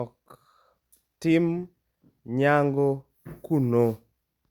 ok tim nyangu kuno.